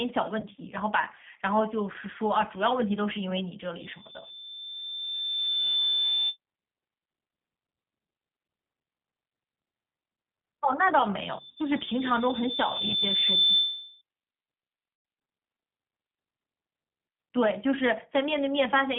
点小问题，然后把然后就是说啊主要问题都是因为你这里什么的。哦，那倒没有，就是平常中很小的一些事情。对，就是在面对面发现，